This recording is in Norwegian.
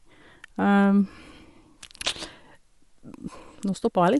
Nå stoppa jeg litt.